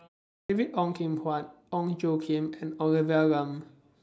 David Ong Kim Huat Ong Tjoe Kim and Olivia Lum